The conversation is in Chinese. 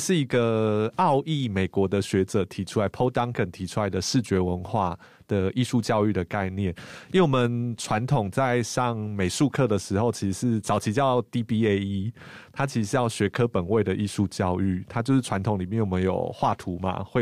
实是一个奥义美国的学者提出来，Paul Duncan 提出来的视觉文化的艺术教育的概念。因为我们传统在上美术课的时候，其实是早期叫 DBAE，它其实叫学科本位的艺术教育。它就是传统里面我们有画图嘛，绘